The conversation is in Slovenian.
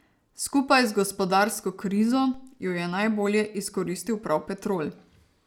Skupaj z gospodarsko krizo jo je najbolje izkoristil prav Petrol.